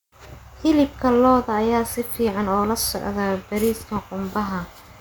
Hilibka lo'da ayaa si fiican ula socda bariiska qumbaha.